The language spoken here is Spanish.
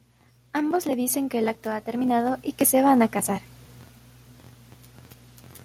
Ambos le dicen que el acto ha terminado y que se van a casar.